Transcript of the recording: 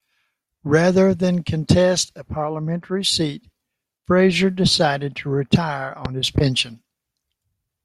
Rather than contest a parliamentary seat, Fraser decided to retire on his pension.